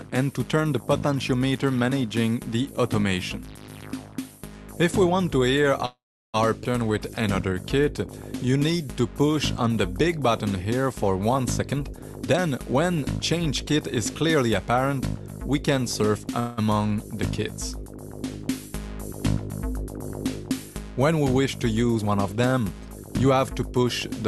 and to turn the potentiometer managing the automation. If we want to hear our pattern with another kit, you need to push on the big button here for 1 second, then when change kit is clearly apparent, we can surf among the kits. When we wish to use one of them, you have to push the